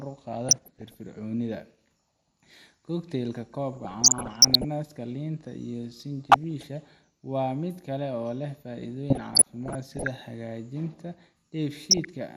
uqaadhe firfircoonidha. Cocktailka kob cananaska liinta iyo sinjiniisha waa midkale oo leh faaidooyin caafimad sidha hagaajintadeef shiidka